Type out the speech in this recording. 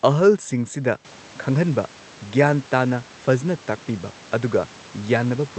ꯑꯍꯜꯁꯤꯡꯁꯤꯗ ꯈꯪꯍꯟꯕ ꯒ꯭ꯌꯥꯟ ꯇꯥꯅ ꯐꯖꯅ ꯇꯥꯛꯄꯤꯕ ꯑꯗꯨꯒ ꯌꯥꯅꯕ